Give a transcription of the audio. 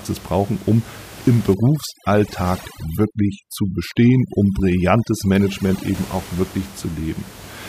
brauchen, um im Berufsalltag wirklich zu bestehen, um brillantes Management eben auch wirklich zu leben.